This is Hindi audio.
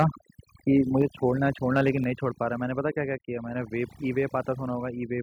कि मुझे छोड़ना है छोड़ना है, लेकिन नहीं छोड़ पा रहा मैंने पता क्या क्या किया मैंने वेप ई वेप आता सुना होगा ई वेप